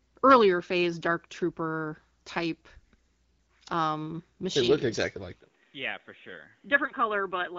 earlier phase dark trooper type um, machines. They look exactly like them. Yeah, for sure. Different color, but